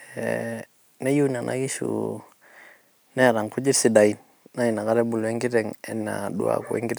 eeh neyieu nena kishu neeta nkujit sidain naa ina ebulu enkiteng anaa uoo aku enkiteng